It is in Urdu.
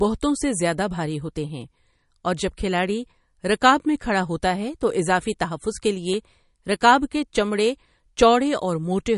بہتوں سے زیادہ بھاری ہوتے ہیں، اور جب کھلاڑی رکاب میں کھڑا ہوتا ہے تو اضافی تحفظ کے لیے رکاب کے چمڑے چوڑے اور موٹے